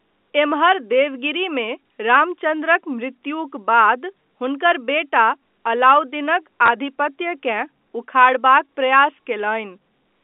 एम्हर देवगिरीमे रामचन्द्रक मृत्युक बाद हुनकर बेटा अलाउद्दीनक आधिपत्यकेँ उखाड़बाक प्रयास कयलनि।